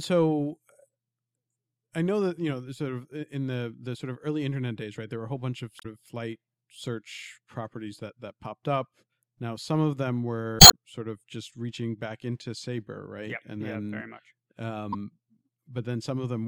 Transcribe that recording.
so I know that you know sort of in the the sort of early internet days, right? There were a whole bunch of of flight search properties that that popped up. Now some of them were sort of just reaching back into Sabre, right? Yep, and then, yeah, very much. Um, but then some of them